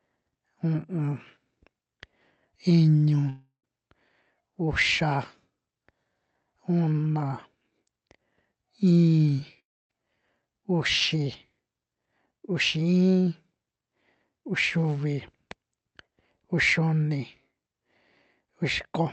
u'un, iñu, uxa, una, i'in, uxi, uxi iin, uxiuvi, uxiuni, uxi